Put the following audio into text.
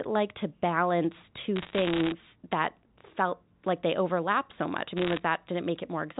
it like to balance two things that felt like they overlap so much? I mean, was that did it make it more